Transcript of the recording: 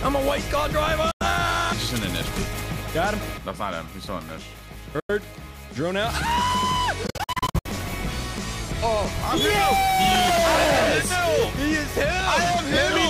I'm a white car driver. He's just in the niche. Got him. That's not him. He's still in this. niche. Heard. Drone out. Ah! Ah! Oh, I'm yes! Yes!